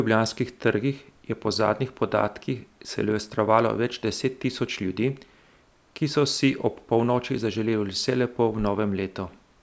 ljubljanskih trgih je po zadnjih podatkih silvestrovalo več deset tisoč ljudi, ki so si ob polnoči zaželeli vse lepo v novem letu.